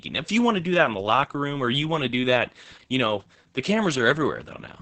If you want to do that in the locker room or you want to do that, you know, the cameras are everywhere though now.